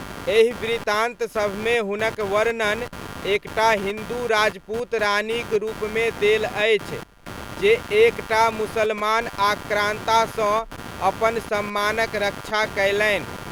एहि वृत्तान्त सभमे हुनक वर्णन एक टा हिन्दू राजपूत रानीक रूपमे देल अछि जे एक टा मुसलमान आक्रान्तासँ अपन सम्मानक रक्षा कयलनि।